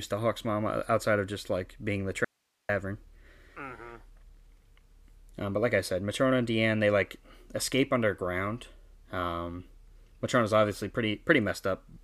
to Hawk's mom outside of just like being the traveling tavern. Mm-hmm. Um, but like I said, Matrona and Diane they like escape underground. Um, Matrona's obviously pretty pretty messed up